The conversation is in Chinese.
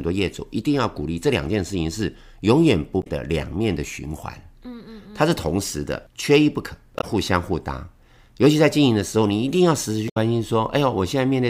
多业主，一定要鼓励这两件事情是永远不的两面的循环，嗯嗯，它是同时的，缺一不可，互相互搭。尤其在经营的时候，你一定要时时去关心说，哎呦，我现在面对